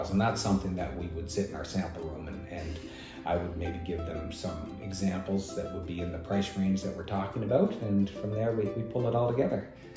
And that's something that we would sit in our sample room and, and I would maybe give them some examples that would be in the price range that we're talking about. And from there, we, we pull it all together. It's